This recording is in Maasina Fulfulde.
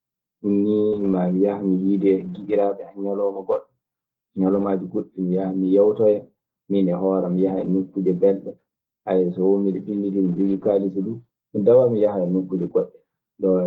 ɗum nii ma mi yahan mi yiidoya e giƴiraaɓe am ñalooma goɗɗo, ñalomaaji goɗɗi mi yahan mi yewtoya.